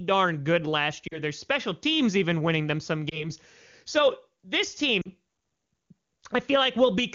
darn good last Their special teams even winning them some games. So this team. I feel like will be